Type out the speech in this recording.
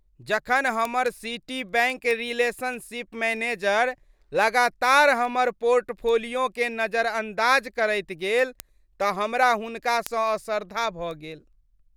जखन हमर Citibank relationship manager लगातार हमर पोर्टफोलिओकेँ नजरअंदाज करैत गेल तऽ हमरा हुनकासँ असरधा भऽ गेल।